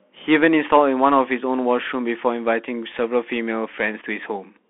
he even installed in one of his own washroom before inviting several female friends to his home